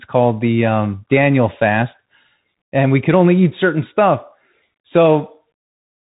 called the um, Daniel fast, and we could only eat certain stuff. So